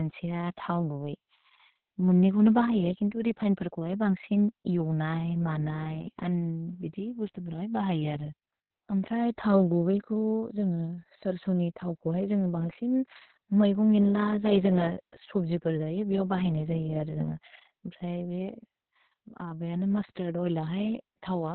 मन्सिह न्थओ न्गोवे। मन व्र फक्वन्प और् रिपहेने प्रेको बन्सिन् एमक्के, म बेखिनिअ। अम्तत्, थओ ग्वेगो सेर् सोनि थओ कुअ। भ रहेस सुब्जि बेसियेन और् भि योरे किअ अतुइ वेनेन्। म्ब रहि बे अ बेअन मुस्तर्द् ओइल है थव